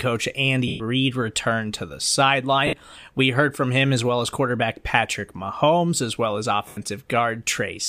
coach Andy Reid returned to the sideline. We heard from him as well as quarterback Patrick Mahomes, as well as offensive guard Trey